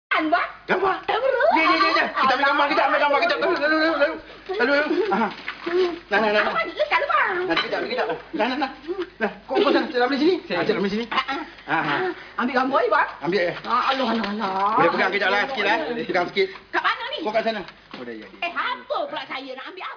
Gambar? Gambar. Gambar. gambar. Ya, ya, ya, ya. Kita ambil gambar kita ambil gambar kita. Lalu, lalu, lalu. Lalu, lalu. Hmm. Nah, Nah, nah, nah. nah. Kalau bang. Nah, kita ambil kita. Nah, nah, nah. Nah, kau kau sana? Ambil sini. Saya ambil sini. Ah, ah, ah. Aha. Ambil gambar ni, Ambil. Eh. Ah, Allah, Allah, Allah. Boleh pegang kejap lah sikit eh. Pegang sikit. Kat mana ni? Kau kat sana. Oh, ya, ya. Eh, apa pula saya nak ambil apa?